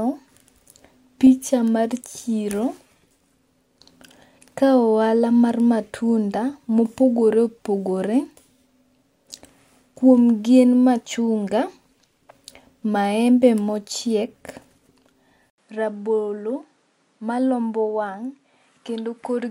picha mar chiro. Ka ohala mar matunda mopogore opogore. Kuom gi en machunga, maembe mochiek, rabolo malombo wang' kendo kor